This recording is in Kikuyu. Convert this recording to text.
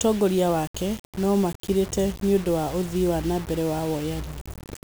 ũtongoria wake nomakirĩte nĩũndũ wa ũthii wa nambere wa woyani